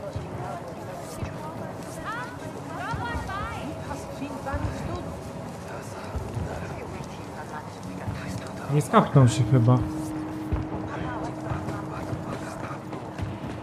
Nie skapnął się chyba.